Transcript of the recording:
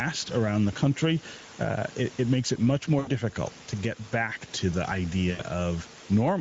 fast around the country, uh, it, it, makes it much more difficult to get back to the idea of